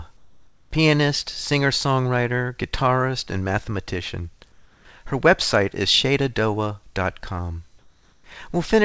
pianist, singer songwriter, guitarist, and mathematician. Her website is sheydadoa.com. We'll finish